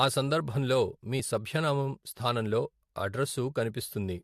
ఆ సందర్భంలో మీ సభ్యనామం స్థానంలో అడ్రసు కనిపిస్తుంది.